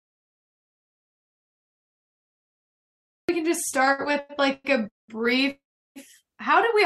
Ironically, we can just start with like a brief how did we